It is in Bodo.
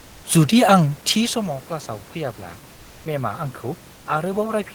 जुदि आं थि समाव क्लासाव फैयाब्ला मेमा आंखौ आरोबाव रायफिनगोन।